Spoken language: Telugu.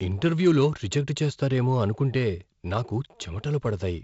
ఇంటర్వ్యూలో రిజెక్ట్ చేస్తారేమో అనుకుంటే నాకు చెమటలు పడతాయి.